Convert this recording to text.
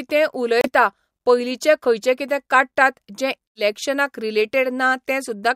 कितेंय उलयतात पयलींचें खंयचें कितें काडटात जें इलॅक्शनाक रिलेटेड ना तें सुद्दा